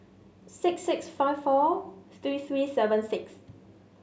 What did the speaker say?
six six five four three three seven six